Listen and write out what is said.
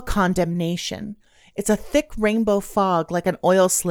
condemnation. It's a thick rainbow fog like an oil slick